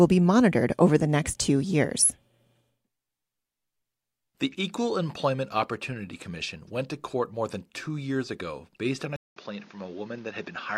be monitored over the next two years. The Equal Employment Opportunity Commission went to court more than two years ago based on a complaint from a woman that had been hired